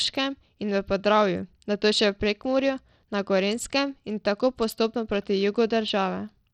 Koroškem in v Podravju, nato še v Prekmurju, na Gorenjskem in tako postopno proti jugu države.